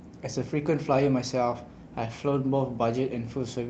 as A frequent flyer myself I've flown both budget and full service